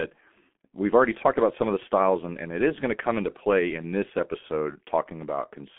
we've already talked about some of the styles, and, and it is going to come into play in this episode talking about